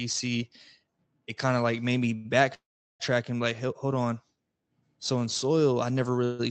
EC, it kind of like made me backtrack and like hold on. So in soil, I never really